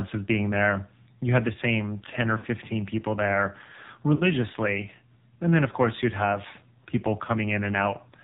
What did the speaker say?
of being there, you had the same 10 or 15 people there religiously. And then, of course, you'd have people coming in and out